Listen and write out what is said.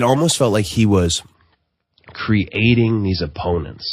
almost felt like he was creating these opponents.